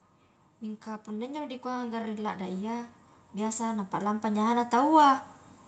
mingka punna injo nikua garring ladda iya biasa na palamapa nyahanna taua,